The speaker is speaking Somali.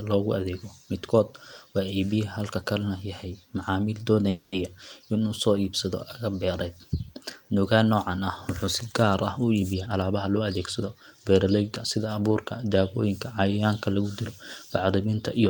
loogu adeego midkood waa iibiyaha halka kan kalena yahay macmiil doonaya inuu soo iibsado agab beereed. Dukaan noocan ah wuxuu si gaar ah u iibiyaa alaabaha loo adeegsado beeraleyda sida abuurka, daawooyinka cayayaanka lagu dilo, bacriminta iyo